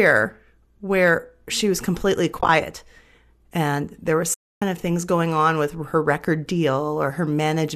career where she was completely quiet. And there were some kind of things going on with her record deal or her management.